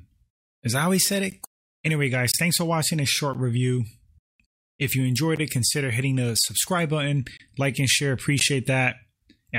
Is that how he said it? Anyway, guys, thanks for watching this short review. If you enjoyed it, consider hitting the subscribe button, like and share. Appreciate that. And